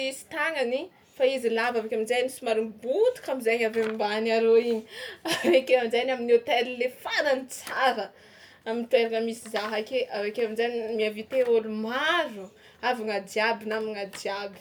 tàgnany fa izy lava avy akeo amin-jainy somary mibontoka am'zaigny aveo ambany arô igny akeo amin-jay any amin'ny hôtel le faran'ny tsara am'toerana misy za ake avy akeo amin-jainy mi-inviter ôlo maro, havagna jiaby, namagna jiaby,